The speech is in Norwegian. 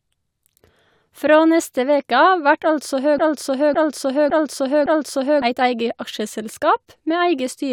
Frå neste veke av vert altså eit eige aksjeselskap med eige